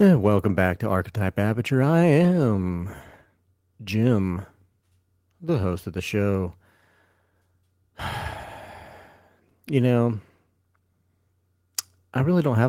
And welcome back to Archetype Aperture. I am Jim, the host of the show. You know, I really don't have